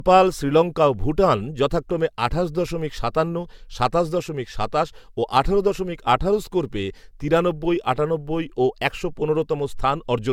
নেপাল, শ্রীলংকা ও ভুটান যথাক্রমে আঠাশ দশমিক সাতান্ন, সাতাশ দশমিক সাতাশ ও আঠারো দশমিক আঠারো স্কোর পেয়ে তিরানব্বই, আটানব্বই ও একশো পনেরো তম স্থান অর্জন